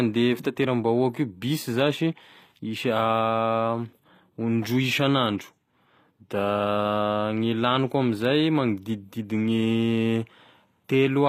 mande fitateram-bahoaky io bus zash misy ondroy isagnandro da gne lagniko amzay da magnodidididine telo